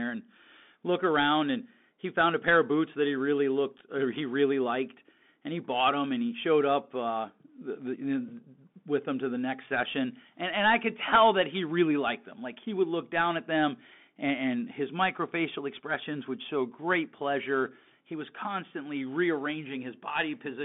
and look around. And he found a pair of boots that he really looked, or he really liked, and he bought them. And he showed up uh, the, the, with them to the next session, and and I could tell that he really liked them. Like he would look down at them, and, and his microfacial expressions would show great pleasure. He was constantly rearranging his body